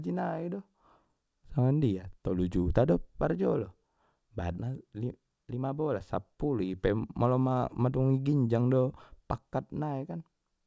nai do son dia tolu juta do parjolo baen lima bolas sapulu i pe molo ma madung i ginjang do pakkat nai